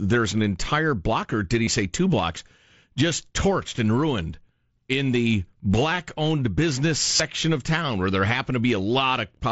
there's an entire block, or did he say two blocks, just torched and ruined in the black owned business section of town where there happen to be a lot of